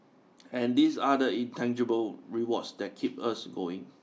and these are the intangible rewards that keep us going